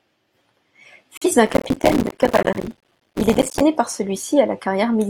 Fils d'un capitaine de cavalerie, il est destiné par celui-ci à la carrière